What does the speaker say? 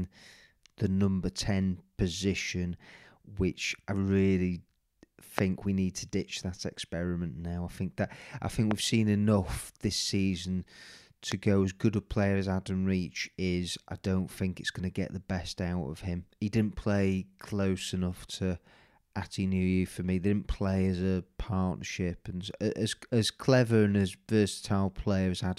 the number 10 position, which I really think we need to ditch that experiment now. I think that I think we've seen enough this season to go as good a player as Adam Reach is. I don't think it's going to get the best out of him. He didn't play close enough to Atdhe Nuhiu for me. They didn't play as a partnership, and as as clever and as versatile player as Adam